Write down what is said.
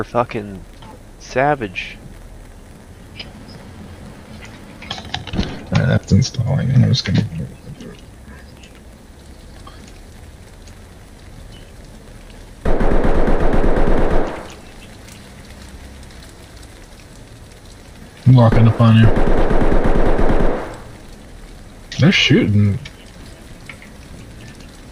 fucking savage. Alright, that's installing, I'm just gonna I'm walking up on you. They're shooting.